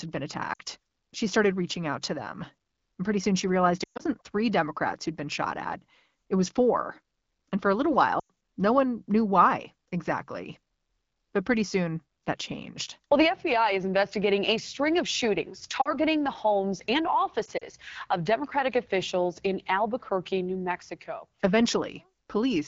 had been attacked, she started reaching out to them. And pretty soon she realized it wasn't three Democrats who'd been shot at, it was four. And for a little while, no one knew why exactly. But pretty soon, that changed. Well, the FBI is investigating a string of shootings targeting the homes and offices of Democratic officials in Albuquerque, New Mexico. Eventually, police